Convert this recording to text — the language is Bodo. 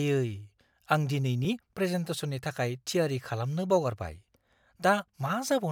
आयै! आं दिनैनि प्रेजेन्टेशननि थाखाय थियारि खालामनो बावगारबाय। दा मा